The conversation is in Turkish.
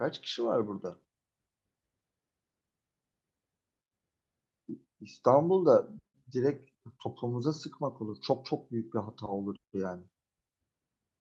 kaç kişi var burada? İstanbul'da direkt toplumuza sıkmak olur. Çok çok büyük bir hata olur yani.